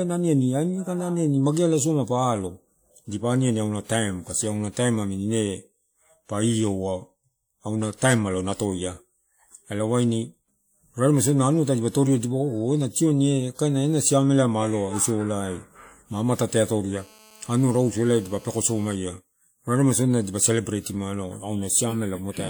kain aniani, inikain aniani mageala soma pa alo dipa aniani auna taim, kasi auna taim pa ioua aunataim molo natoia ela waini raremaisodina anua tadipa torio dipaua oh- oh ena tioni eh, kaina ena siamela eh na aloa isolai ma amatate atoria, anua rausu ela dipa peko somaia raremaisodina dipa celebrate timua auna siamela muatai.